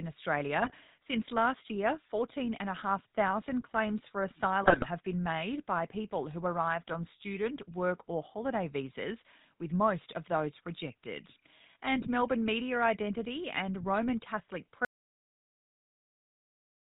in Australia. Since last year, 14,500 claims for asylum have been made by people who arrived on student, work, or holiday visas, with most of those rejected. And Melbourne media identity and Roman Catholic priest